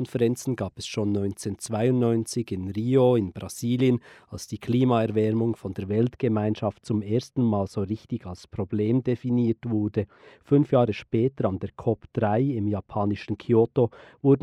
Konferenzen gab es schon 1992 in Rio in Brasilien, als die Klimaerwärmung von der Weltgemeinschaft zum ersten Mal so richtig als Problem definiert wurde. Fünf Jahre später an der COP3 im japanischen Kyoto wurden